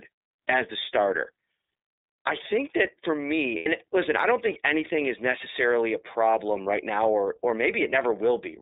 as the starter. I think that for me, and listen, I don't think anything is necessarily a problem right now, or or maybe it never will be,